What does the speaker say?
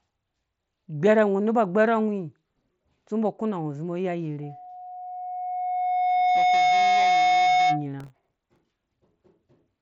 Gbɛrawli ne ba gbɛrɔwhi tsu mbɔ kuna ngɔ zĩ mbɔ ni iya yrhe ba kũzĩ mbɔ ni iya yerhe ngɔ wwu ubin nyirhã